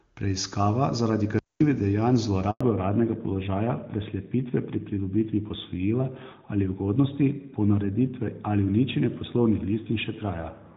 Preiskava zaradi kaznivih dejanj zlorabe uradnega položaja, preslepitve pri pridobitvi posojila ali ugodnosti, ponareditve ali uničenja poslovnih listin še traja.